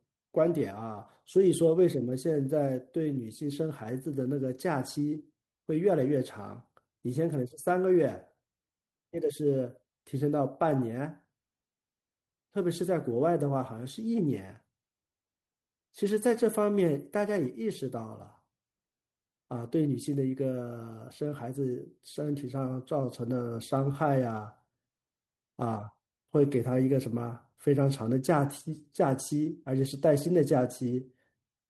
观点啊，所以说为什么现在对女性生孩子的那个假期会越来越长？以前可能是三个月，现在是提升到半年，特别是在国外的话，好像是一年。其实，在这方面，大家也意识到了啊，对女性的一个生孩子身体上造成的伤害呀，啊，会给她一个什么非常长的假期，假期，而且是带薪的假期，